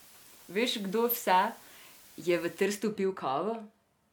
Veš, kdo vse je v Trstu pil kavo?